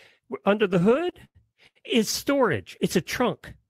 under the hood, is storage. It's a trunk.